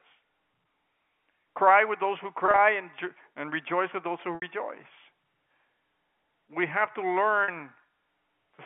Cry with those who cry and, and rejoice with those who rejoice. We have to learn to